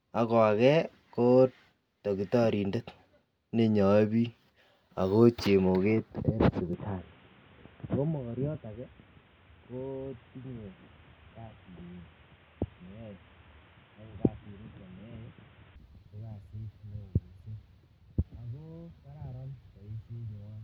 age ko takitariek nenyoe bik ako chemoketakom akariot